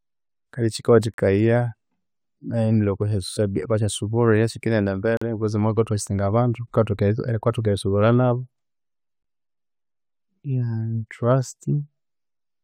kale kyikawathikaya mainly okwasyabi okwasyasuburu yesikighenda embere coz wama wukatrustida abandu wukathokari wukathoka erisubura nabu. Yeah trust